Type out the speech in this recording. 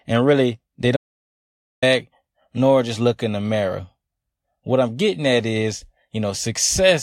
And really, they back nor just look in the mirror. What I'm getting at is, you know, success